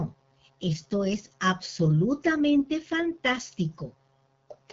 esto es absolutamente fantástico.